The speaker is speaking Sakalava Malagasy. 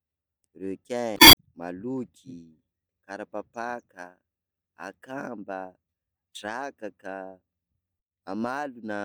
requin, mahaloky, karapapaka, akamba, drakaka, amalona,